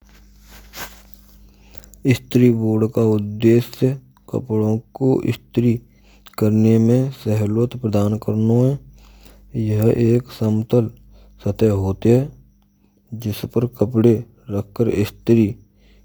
Stri board ka uddeshy kapdo ko stri krne mein sahyog pradan karno hai. Yah ek sampann satah hote hai jis par kapde rakhkar istri